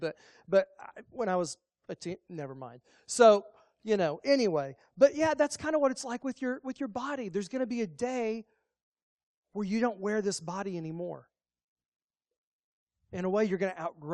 But, but I, when I was a teen, never mind. So, you know, anyway. But yeah, that's kind of what it's like with your with your body. There's going to be a day where you don't wear this body anymore in a way you're going to outgrow